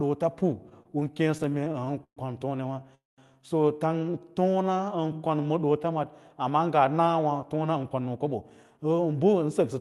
doots pu keida mee an kwan tonewa tang tona ɓan kon ma soots mad, ama nga a nawa tona an kon ma kobo mbən səksə